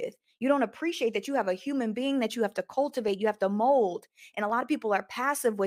with. You don't appreciate that you have a human being that you have to cultivate, you have to mold. And a lot of people are passive with